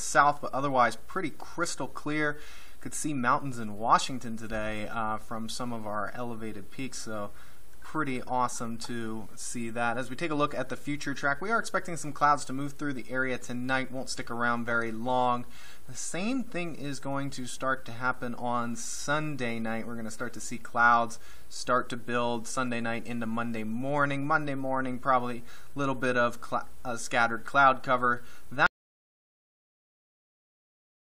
south, but otherwise pretty crystal clear. Could see mountains in Washington today uh, from some of our elevated peaks, so pretty awesome to see that. As we take a look at the future track, we are expecting some clouds to move through the area tonight. Won't stick around very long. The same thing is going to start to happen on Sunday night. We're going to start to see clouds start to build Sunday night into Monday morning. Monday morning, probably a little bit of cl uh, scattered cloud cover. That and